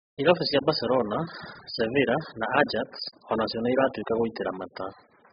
Irabu cia Barcelona, Sevilla na Ajax aonacio nociratuĩka gũitĩra mata